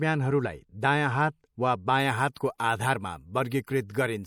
ब्याट्सम्यानहरूलाई दायाँ हात वा बायाँ हातको आधारमा वर्गीकृत गरिन्छ।